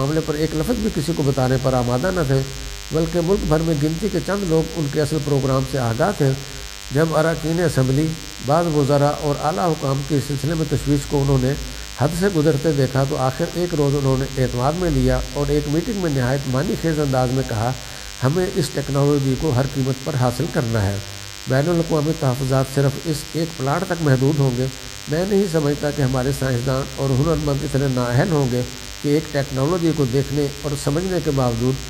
मामले पर एक लफ्ज़ भी किसी को बताने पर आमादा न थे बल्कि मुल्क भर में गिनती के चंद लोग उनके असल प्रोग्राम से आगाह थे जब अरकान असम्बली बाज़ वज़रा और अली हुकाम के सिलसिले में तशवीश को उन्होंने हद से गुजरते देखा तो आखिर एक रोज़ उन्होंने एतमाद में लिया और एक मीटिंग में नहायत मानी खेज अंदाज में कहा हमें इस टेक्नोलॉजी को हर कीमत पर हासिल करना है बैन अवी तहफ़ात सिर्फ इस एक प्लांट तक महदूद होंगे मैं नहीं समझता कि हमारे साइंसदान और हुनरमंद इतने नाहन होंगे कि एक टेक्नोलॉजी को देखने और समझने के बावजूद